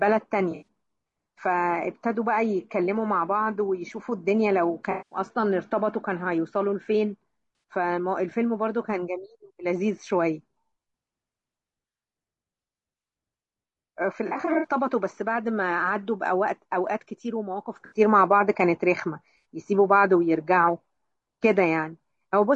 بلد تانية فابتدوا بقى يتكلموا مع بعض ويشوفوا الدنيا لو كانوا اصلا ارتبطوا كان هيوصلوا لفين فالفيلم برضو كان جميل ولذيذ شويه في الاخر ارتبطوا بس بعد ما عدوا باوقات اوقات كتير ومواقف كتير مع بعض كانت رخمه يسيبوا بعض ويرجعوا كده يعني هو بص